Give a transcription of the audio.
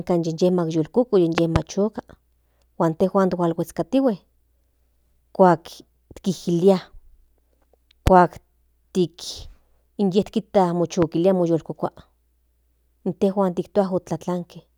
inye machiuka mayulkukui huan tejuan mokilhuekatihuen kuak tikilia kuak ti inye kijta chokilia moyokokua intejuan tua kintlatlanke